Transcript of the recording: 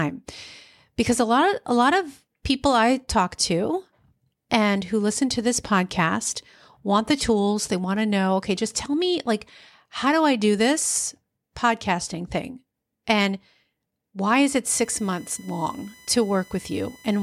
time because a lot of, a lot of people I talk to and who listen to this podcast want the tools. They want to know, okay, just tell me like, how do I do this podcasting thing? And why is it six months long to work with you? And